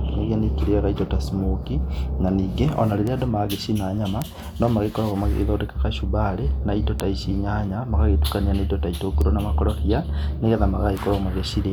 nĩ ikĩrĩaga indo ta, smokie na ningĩ o na rĩrĩa andũ magĩcina nyama no magĩkoragũo magĩthondeka gacumbari na indo ta ici nyanya magagĩtukania na indo ta, itũngũrũ na makorobia nĩgetha magakorũo magĩcirĩa.